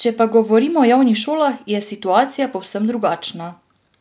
Če pa govorimo o javnih šolah, je situacija povsem drugačna.